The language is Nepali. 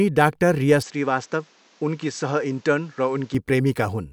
उनी डाक्टर रिया श्रीवास्तव, उनकी सह इन्टर्न र उनकी प्रेमिका हुन्।